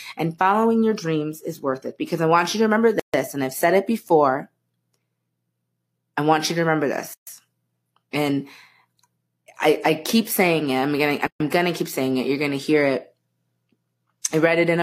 And following your dreams is worth it because I want you to remember this, and I've said it before. I want you to remember this. And I, I keep saying it. I'm gonna I'm gonna keep saying it. You're gonna hear it I read it in a